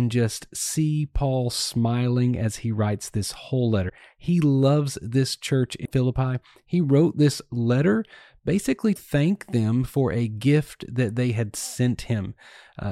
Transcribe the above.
just see Paul smiling as he writes this whole letter. He loves this church in Philippi. He wrote this letter basically thank them for a gift that they had sent him. Uh,